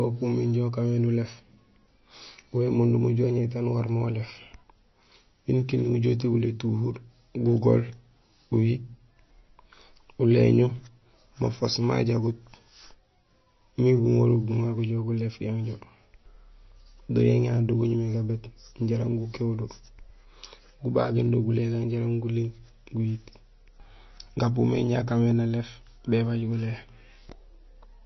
upu minja ukaan mé nulééf, wo bémundum ujoow uŋéér taan uñumé galééf miin kinding ujoow utébul étuhuur, gugool, uyiit, uléñuun, mafoos majaguut miin guŋorul guŋa gujoow guléét Yang jo. Do yang yayu do guñumé gabét jaraam gukééw do gubagéén do gulé gagu jaraam guling guyiit. Gapu mé inja akaan mé naléét bébaaj gulé.